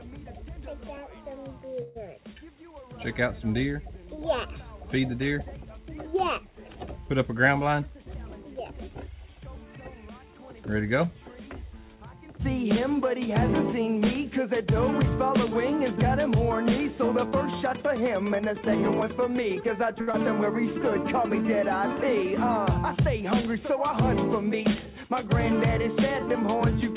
Check out some deer. Check out some deer? Yes. Feed the deer? Yes. Put up a ground blind? Yes. Ready to go? see him, but he hasn't seen me. Cause that doe he's following has got him horny. So the first shot for him and the second one's for me. Cause I dropped him where he stood, call me dead-eyed pea. Uh, I stay hungry, so I hunt for meat. My granddaddy said them horns you